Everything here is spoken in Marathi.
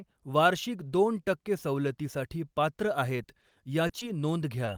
वार्षिक दोन टक्के सवलतीसाठी पात्र आहेत याची नोंद घ्या.